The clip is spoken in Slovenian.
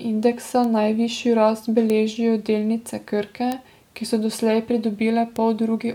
indeksa najvišjo rast beležijo delnice Krke, ki so doslej pridobile poldrugi